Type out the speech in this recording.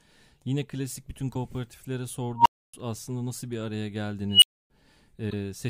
Yine klasik bütün kooperatiflere sorduğumuz aslında nasıl bir araya geldiniz, e,